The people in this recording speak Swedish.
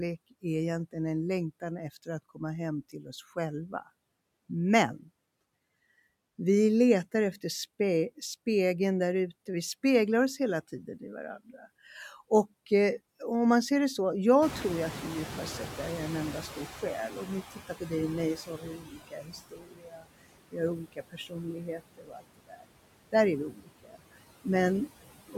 är egentligen en längtan efter att komma hem till oss själva. Men vi letar efter spe, spegeln där ute. Vi speglar oss hela tiden i varandra. Och eh, om man ser det så, jag tror att vi djupast sett är en enda stor själ. Om vi tittar på dig och mig så har vi olika historia, vi har olika personligheter och allt det där. Där är vi olika. Men